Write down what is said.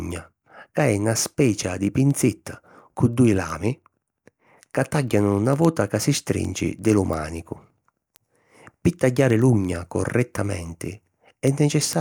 ugna, ca è na specia di pinzetta cu dui lami ca tàgghianu na vota ca si strinci di lu mànicu. Pi tagghiari l'ugna correttamenti è necessariu